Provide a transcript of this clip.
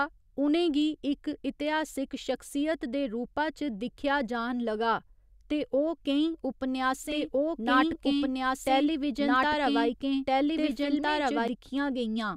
उ'नें गी इक इतिहासक शख्सियत दे रूपा च दिक्खेआ जान लगा ते ओह् केईं उपन्यासें, नाटकें, टेलीविजन धारावाहिकें ते फिल्में च दिक्खियां गेइयां।